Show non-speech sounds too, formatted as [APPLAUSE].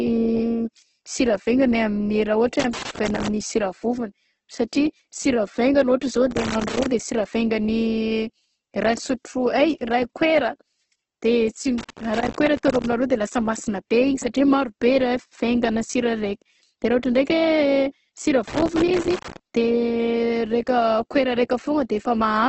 ny [HESITATION] sira vaingany amin'ny raha ôhatra hoe ampitoviagna amy sira vovony satria sira vaingany ôhatra andeha anao ro de sira vaingany [HESITATION] ray sotro, ay ray koera, de tsy mra- ray koera ataonao aminà ro de lasa masina be izy satria marobe ra vaingagna sira raiky de ra ôhatra ndraiky hoe sira vovony izy de [HESITATION] raika koera raika foagna de efa mahampy